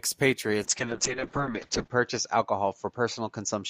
expatriates can obtain a permit to purchase alcohol for personal consumption.